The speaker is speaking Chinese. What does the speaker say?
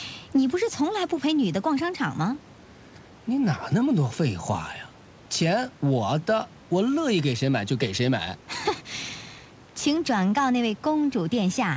你不是从来不陪女的逛商场吗？你哪那么多废话呀？钱我的，我乐意给谁买就给谁买。请转告那位公主殿下，